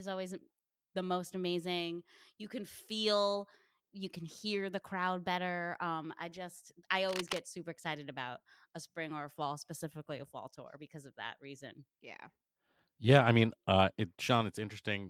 is always the most amazing. You can feel you can hear the crowd better. Um, I just I always get super excited about a spring or a fall, specifically a fall tour because of that reason. Yeah. Yeah, I mean, uh, it, Shawn, it's interesting.